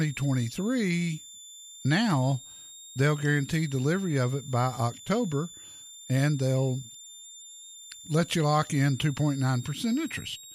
2023 now, they'll guarantee delivery of it by October and they'll let you lock in 2.9% interest.